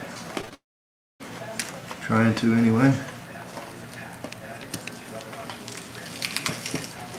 Trying to anyway.